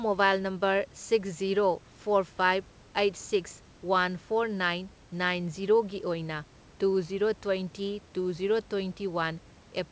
mobile number six, zero, four, five, eight, six one, four nine nine ꯖꯤꯔꯣꯒꯤ ꯑꯣꯏꯅ two zero twenty two zero twenty one